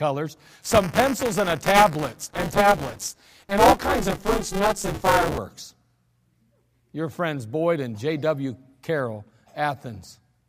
some pencils and a tablets and tablets, and all kinds of fruits, nuts, and fireworks your friends Boyd and J.W. Carroll, Athens.